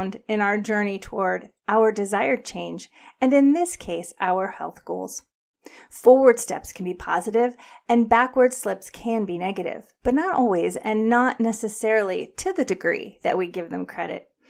in our journey toward our desired change, and in this case, our health goals. Forward steps can be positive and backward slips can be negative, but not always and not necessarily to the degree that we give them credit.